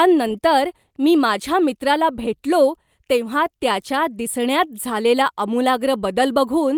वर्षांनंतर मी माझ्या मित्राला भेटलो तेव्हा त्याच्या दिसण्यात झालेला आमुलाग्र बदल बघून